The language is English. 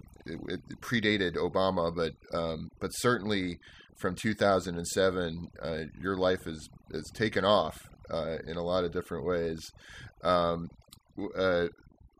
it, it, predated Obama, but um, but certainly from 2007, uh, your life has is taken off uh, in a lot of different ways. Um, uh,